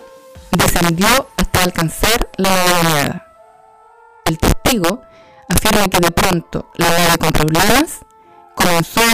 descendió hasta alcanzar la nave dañada. El testigo afirma que de pronto la nave con problemas comenzó a